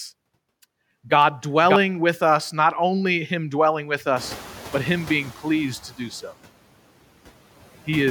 God dwelling with us, not only Him dwelling with us, but Him being pleased to do so. He